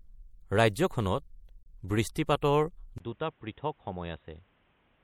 ৰাজ্যখনত বৃষ্টিপাতৰ দুটা পৃথক সময় আছে।